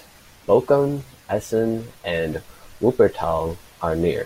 Bochum, Essen and Wuppertal are near.